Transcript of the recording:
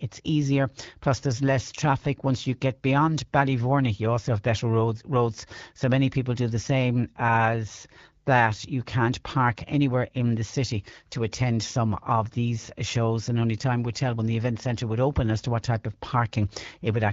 it's easier, plus there's less traffic. Once you get beyond Ballyvourney, you also have better roads, roads. So many people do the same as that you can't park anywhere in the city to attend some of these shows, and only time would tell when the event centre would open as to what type of parking it would